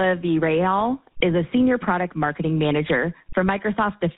Villarreal is a senior product marketing manager for Microsoft